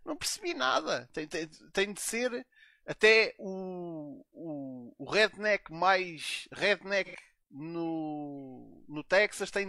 não percebi nada. Tem, tem, tem de ser até o, o, o redneck mais redneck no, no Texas tem